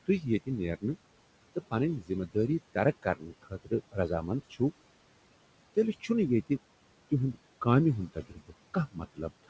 تہۍ ییٚتہ نیرنہٕ تہٕ پنٕنۍ ذمہٕ دٲری ترک کرنہٕ خٲطرٕ رضامند چھو، تیٚلہ چھنہٕ ییٚتہ تہنٛد کامہ ہنٛد تجربہٕ کانٛہہ مطلب تھاوان۔